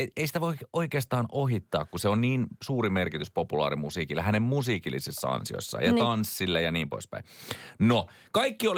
ei, ei sitä voi oikeastaan ohittaa, kun se on niin suuri merkitys populaarimusiikille, hänen musiikillisissa ansiossa ja niin. tanssille ja niin poispäin. No, kaikki oli